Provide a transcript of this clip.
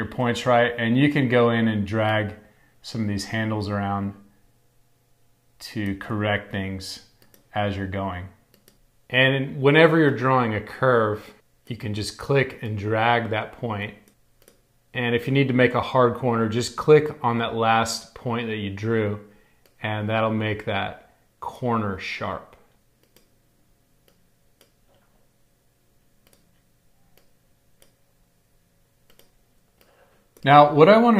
points right. And you can go in and drag some of these handles around to correct things as you're going. And whenever you're drawing a curve, you can just click and drag that point. And if you need to make a hard corner, just click on that last point that you drew and that'll make that corner sharp. Now, what I wanna